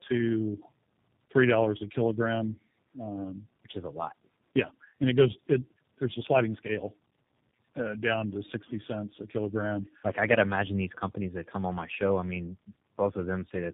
to three dollars a kilogram um, which is a lot yeah and it goes it there's a sliding scale uh, down to 60 cents a kilogram like i gotta imagine these companies that come on my show i mean both of them say that